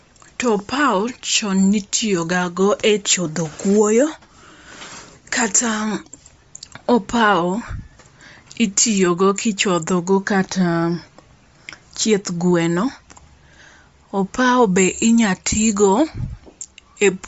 To opao chon ne itiyo ga go e chodho kuoyo, kata opao, itiyogo kichodho go kata chieth gweno. Opao be inyalo ti go e